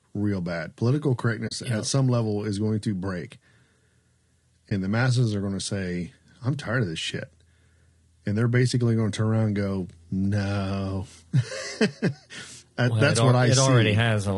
real bad. Political correctness at some level is going to break. And the masses are going to say, I'm tired of this shit. And they're basically going to turn around and go, no. well, that's what I. It see. already has in a